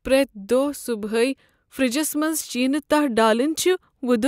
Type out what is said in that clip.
پرٛیتھ دۄہہ صبحٲے فرٛجس منٛز شینہٕ تہہ ڈالٕنۍ چھٖ